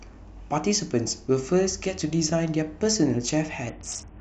participants will first get to design their personal chef hats